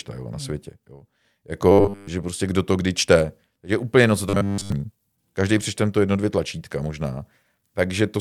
jo, na hmm. světě. Jo. Jako, že prostě kdo to kdy čte. je úplně jedno, co tam je napsané, Každý přečte to jedno, dvě tlačítka možná. Takže to,